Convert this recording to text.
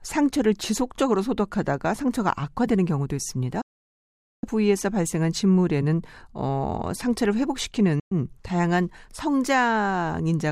상처를 지속적으로 소독하다가 상처가 악화되는 경우도 있습니다. 부위에서 발생한 진물에는 어, 상처를 회복시키는 다양한 성장인자가